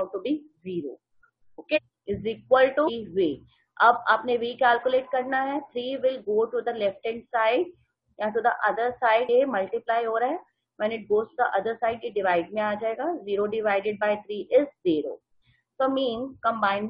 out to be zero okay is equal two way अब आपने V calculate करना है three will go to the left hand side या to the other side ये multiply हो रहा है when it goes to the other side it divide में आ जाएगा zero divided by three is zero so mean combined